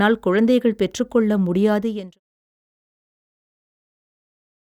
என்னால் குழந்தைகள் பெற்றுக் கொள்ள முடியாது என்ற வலி நான் தினமும் சுமக்கும் சுமை.